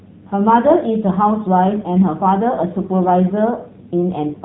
her mother is a housewife and her father a supervisor in an